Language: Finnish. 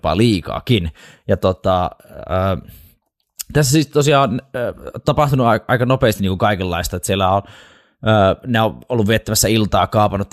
jopa liikaakin. Ja tota, äh, tässä siis tosiaan äh, tapahtunut aika nopeasti niinku kaikenlaista, että siellä on Öö, ne on ollut viettämässä iltaa, kaapannut